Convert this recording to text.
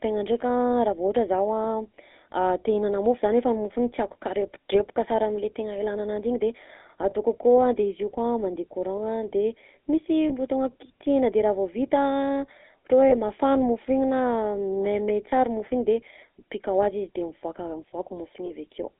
grille-pain-gna ndraika: raha vao ohatra zaho a te hihinana mofo za nefany mofo igny tiako karepodrepoka sara am'le tegna ilana ananjy igny de ataoko akao a, de izy io koa mandeha courant-gna de misy bouton-gna kitina de raha vao vita ohatra hoe mafana mofo igny na maimay tsara mofo igny de mipika ho azy izy mivoaka mivoaka mofo igny avy akeo.